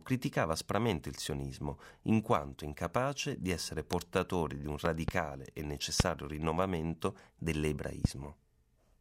criticava aspramente il sionismo, in quanto incapace di essere portatore di un radicale e necessario rinnovamento dell'ebraismo.